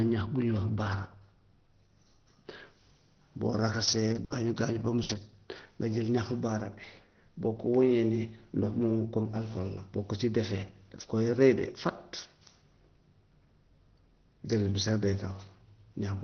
ñax bu ñuy wax baara boo raxasee gaañu-gaañu ba mu set nga jël ñaxu baara bi, boo ko walee nii ndox boobu comme alkol la boo ko ci defee daf koy rey de fat, deret bi sax day taxaw, ñax